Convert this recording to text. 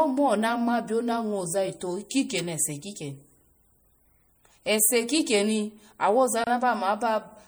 mo ama biona ngwo zato ikikyeni ese ikikyeni. ase kikyeni awo za na ba ma